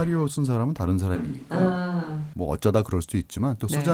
시나리오 쓴 사람은 다른 사람이니까 아. 뭐 어쩌다 그럴 수도 있지만 또 네.